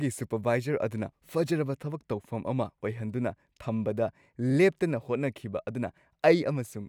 supervisor ꯑꯗꯨꯅ ꯐꯖꯔꯕ ꯊꯕꯛ ꯇꯧꯐꯝ ꯑꯃ ꯑꯣꯏꯍꯟꯗꯨꯅ ꯊꯝꯕꯗ ꯂꯦꯞꯇꯅ ꯍꯣꯠꯅꯈꯤꯕ ꯑꯗꯨꯅ ꯑꯩ ꯑꯃꯁꯨꯡ